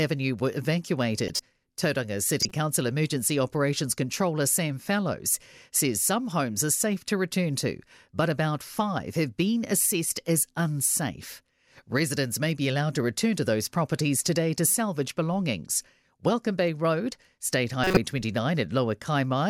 Avenue were evacuated. Tauranga City Council Emergency Operations Controller Sam Fallows says some homes are safe to return to, but about five have been assessed as unsafe. Residents may be allowed to return to those properties today to salvage belongings. Welcome Bay Road, State Highway 29 at Lower Kaimai,